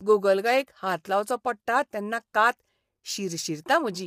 गोगलगायेक हात लावचो पडटा तेन्ना कात शिरशीरता म्हजी!